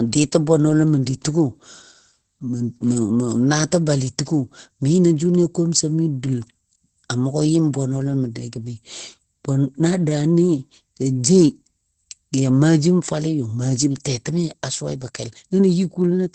dɨtə bwenɔlən məndi təgo, mə naatə bali təgo, mi nən jʊni a komsa mi dul a mʊgo yɨm bwenɔlən məndi gəmina daani ja joui gə yɔn maajim fwali yɔ maajim tɛtɛmi a suwaibo kel. na nə yi kuul nəno